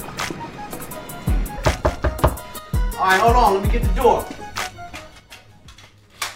can go. All right, hold on. Let me get the door.